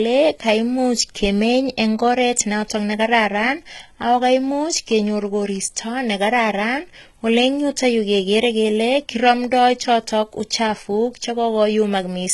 kaimuch kemeny eng oret noto ne kararan ako kaimuch kenyor koristo ne kararan ole eng yutokyu kegeere kele kiramdoi chotok uchafu che kokoyumak